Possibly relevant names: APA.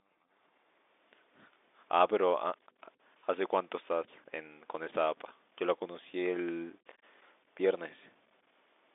Ah, pero ah, ¿hace cuánto estás en, con esta APA? Yo la conocí el viernes.